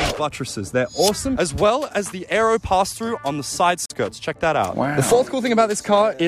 buttresses. They're awesome, as well as the aero pass-through on the side skirts. Check that out. Wow. The fourth cool thing about this car,